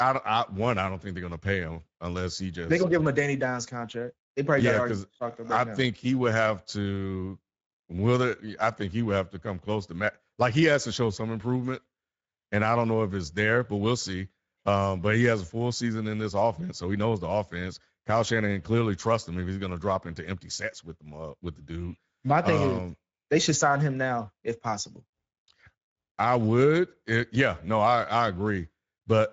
I, I, one I don't think they're gonna pay him unless he just they're gonna give him a Danny Dimes contract. They probably yeah because right I now. think he would have to will it, I think he would have to come close to Matt. Like he has to show some improvement, and I don't know if it's there, but we'll see. Um, but he has a full season in this offense, so he knows the offense. Kyle Shanahan clearly trusts him if he's going to drop into empty sets with the uh, with the dude. My thing um, is they should sign him now if possible. I would, it, yeah, no, I I agree. But